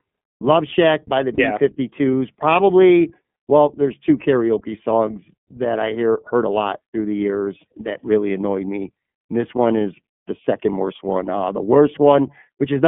Love Shack by the B52s. Probably, well, there's two karaoke songs that I hear heard a lot through the years that really annoyed me. And this one is the second worst one. Uh, the worst one, which is